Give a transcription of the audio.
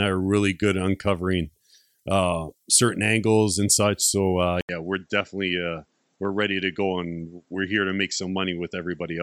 i are really good at uncovering uh, certain angles and such so uh, yeah we're definitely uh, we're ready to go and we're here to make some money with everybody